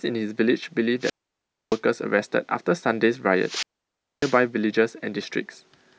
in his village believe workers arrested after Sunday's riot villages and districts